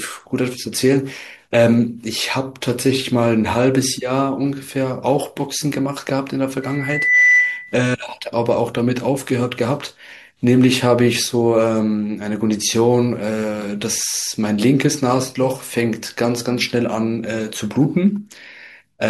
gut etwas erzählen. Ähm, ich habe tatsächlich mal ein halbes Jahr ungefähr auch Boxen gemacht gehabt in der Vergangenheit, aber auch damit aufgehört gehabt. Nämlich habe ich so ähm, eine Kondition, äh, dass mein linkes Nasenloch fängt ganz, ganz schnell an äh, zu bluten.